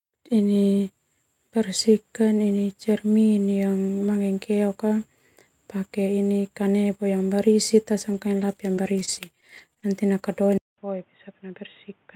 Ini bersihkan ini cermin yang pake ini kanebo barisi pake kain lap barisi nakadoe neu oe.